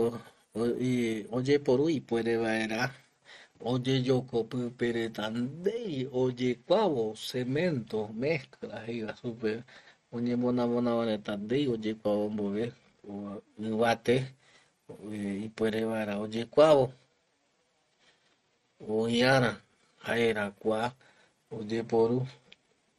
oyeporu ipuere vaera oyeoko pipe reta ndei ndei oyekuavo cemento mescla jeiva supe oñemona monava reta ndei oyekuavo mbove o ivate ipuere vaera oyekuavo oiara jaera kua oyeporu